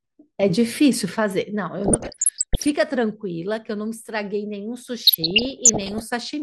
é difícil fazer. Não, eu não- fica tranquila que eu não estraguei nenhum sushi e nenhum sashimi,